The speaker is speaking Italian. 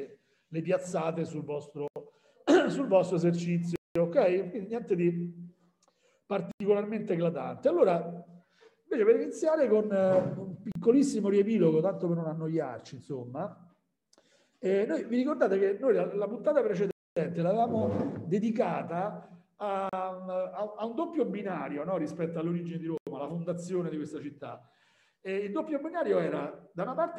e le piazzate sul vostro, sul vostro esercizio, ok? Quindi niente di particolarmente eclatante. Allora, invece per iniziare con eh, un piccolissimo riepilogo, tanto per non annoiarci, insomma, eh, noi, vi ricordate che noi la, la puntata precedente l'avevamo dedicata a, a, a, un doppio binario no? rispetto all'origine di Roma, la fondazione di questa città. E il doppio binario era da una parte